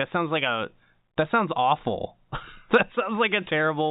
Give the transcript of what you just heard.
that sounds like a that sounds awful. that sounds like a terrible